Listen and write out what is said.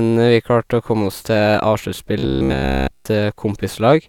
vi klarte å komme oss til A-sluttspill med et kompislag.